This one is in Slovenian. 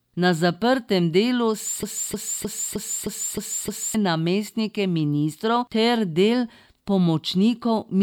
Na zaprtem delu seje namestnike ministrov ter del pomočnikov